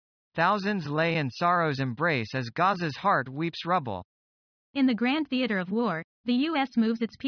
Thousands lay in sorrow's embrace as Gaza's heart weeps rubble. In the grand theater of war, the U.S. moves its